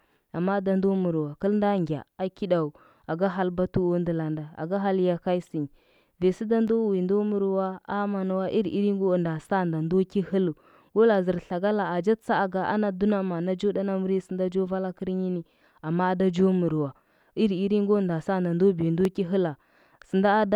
amma ada ndo mɚr wa, kɚlnda ngya ada kiɗa wu aka hal batu o ndɚlanda, aka hal yakai banya sɚda ndo uya ndo mɚr wa aamamua iri irin yingɚ o nda sa nda ndo ki hɚlu yo la zɚr tlakala acha tseaka aha dunama na cho ɗana mɚryo sɚnd jo vala kɚmyi ni, amma ada jo mɚrwa iri irinyingo nda saanda ndo biya ki hɚla sɚnda ada